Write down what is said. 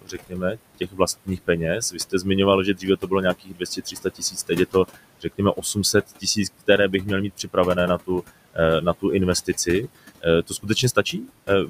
řekněme, těch vlastních peněz. Vy jste zmiňoval, že dříve to bylo nějakých 200-300 tisíc, teď je to, řekněme, 800 tisíc, které bych měl mít připravené na tu, eh, na tu investici. Eh, to skutečně stačí? Eh,